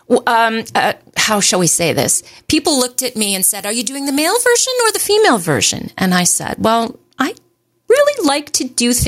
um, uh, how shall we say this? People looked at me and said, "Are you doing the male version or the female version?" And I said, "Well, really like to do